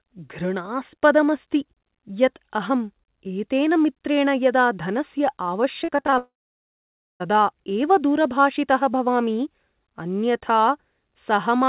घृणास्पदम् अस्ति यत् अहम् एतेन मित्रेण यदा धनस्य आवश्यकता तदा एव दूरभाषितः भवामि, अन्यथा सः